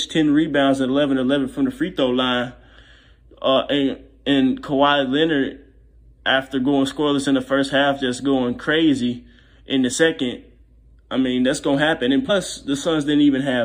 10 rebounds, and 11 11 from the free throw line. Uh, and, and Kawhi Leonard, after going scoreless in the first half, just going crazy in the second. I mean, that's going to happen. And plus, the Suns didn't even have